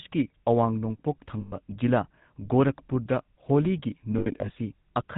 ꯑꯋꯥꯡ ꯅꯣꯡꯄꯣꯛ ꯊꯪꯕ ꯖꯤꯂꯥ, ꯒꯣꯔꯥꯈꯄꯨꯔꯗ, ꯍꯣꯂꯤꯒꯤ ꯅꯨꯃꯤꯠ ꯑꯁꯤ